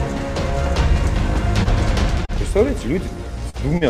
Представляете, люди двумя